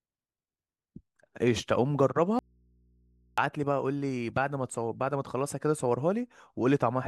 ايش تقوم جربها لي بقى قول لي بعد ما تصور بعد ما تخلصها كده صورها لي وقول لي طعمها